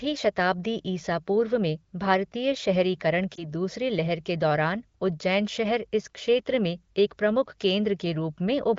शताब्दी ईसा पूर्व में भारतीय शहरीकरण की दूसरी लहर के दौरान उज्जैन शहर इस क्षेत्र में एक प्रमुख केंद्र के रूप में